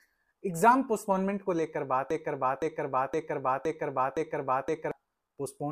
exam postponement को लेकर बात पोस्टपोन